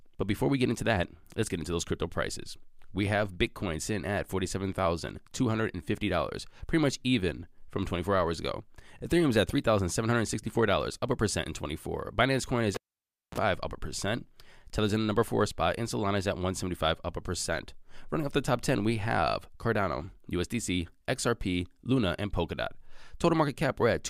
But before we get into that, let's get into those crypto prices. We have Bitcoin sitting at $47,250, pretty much even from 24 hours ago. Ethereum is at $3,764, up a percent in 24. Binance Coin is 525, up a percent. Tether's in the number four spot, and Solana is at 175, up a percent. Running off the top 10, we have Cardano, USDC, XRP, Luna, and Polkadot. Total market cap, we're at